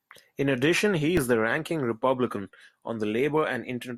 In addition, he is the ranking Republican on the Labor and